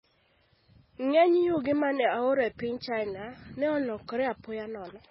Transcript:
Ng’eny yugi ma ne ooro e piny China ne olokore apoya nono.